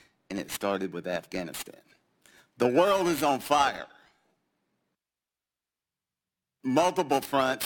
and it started with Afghanistan. The world is on fire multiple fronts